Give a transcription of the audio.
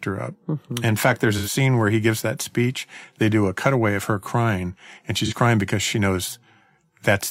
her up. Mm-hmm. In fact, there's scene where he gives that speech. They do a cutaway of her crying, and she's crying because she knows that's